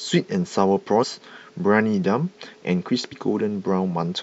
Sweet and Sour Prawns Briyani Dum and Crispy Golden Brown Mantou